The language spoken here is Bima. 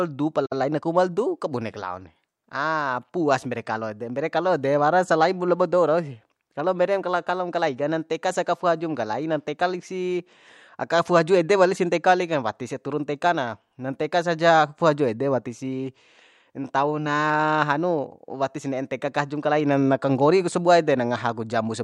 la du pala lain aka uma la du kabunek laon de puas mbere kalo ede mbere kalo de warasa lain labo dou rausi kalo mbere kalom kalai ka na nteka sa aka fu'u haju kalai na nteka lik si aka fu'u haju ede wali si nteka li kain wati sia turu nteka na na nteka sa ja fu'u haju ede wati si ntauna hanu watis ne'en nteka ka hajum kalai na na kanggori ku sabua ede na ngaha ku jambu